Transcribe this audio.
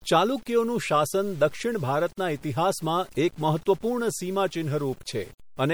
ચાલુક્યોનું શાસન દક્ષિણ ભારતના ઇતિહાસમાં એક મહત્ત્વપૂર્ણ સીમાચિહ્નરૂપ છે અને